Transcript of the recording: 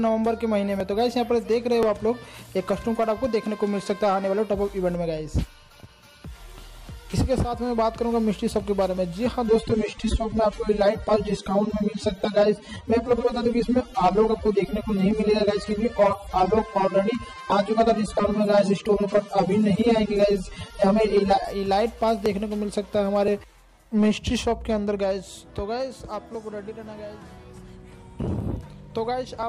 नवंबर के महीने में तो गाइस यहाँ पर देख रहे हो आप लोग एक कस्टम कार्ड आपको देखने को मिल सकता है आने वाले टॉपअप इवेंट में गाइस इसी के साथ मैं बात करूंगा मिस्ट्री शॉप के बारे में जी हाँ दोस्तों मिस्ट्री शॉप में आपको लाइट पास डिस्काउंट में मिल सकता है गाइस मैं आप लोग को बता दूँ कि इसमें आलोक आपको देखने को नहीं मिलेगा गाइस क्योंकि आलोक ऑलरेडी आ चुका था डिस्काउंट में गाइस स्टोर में पर अभी नहीं आएंगे गाइज तो हमें लाइट पास देखने को मिल सकता है हमारे मिस्ट्री शॉप के अंदर गाइज तो गाइज आप लोग रेडी रहना गाइज़ तो गाइस आप